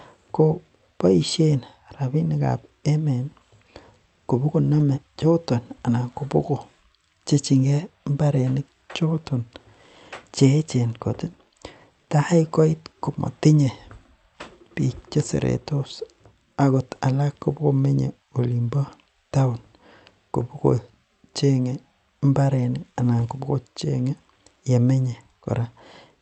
koboishen rapinikab emet kobo konome choton ana kobokopchechingee mbarenik choton cheechen kot tai koit komotinye biik cheseretos akot alak kobokomenye olimpo taon kopo chenge mbarenik anan kobochenge ele menye kora